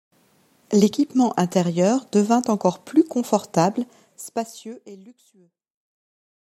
L'équipement intérieur devint encore plus confortable, spacieux et luxueux.